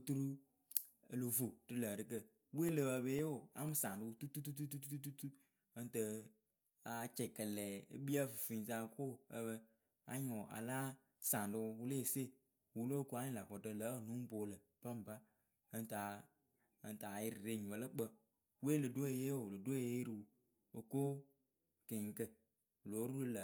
oturu o lo vo rɨ lǝ̈ ǝrɨkǝ we ǝ lǝ pǝ e pe yee wǝǝ a mɨ sɑn rɨ wɨ tututututu ŋ tǝǝ a cɛkɛlɛ e kpii ǝ fɨfɨisa o ko ǝ pǝ anyɩ wǝǝ a láa saŋ rɨ wɨ le ese wɨ lóo ku anyɩŋ lä vɔɖǝ lǝ pǝ lɨŋ poŋ lǝ̈ ǝ ŋ taa ǝ ŋ taa yɩrɩ rɨ enyipǝ lǝ kpǝŋ we o lo do eyee wǝǝ wɨ lo do e yee rɨ wǝ oko kɨnyɩŋkǝ wɨ lóo ru rɨ lǝ̈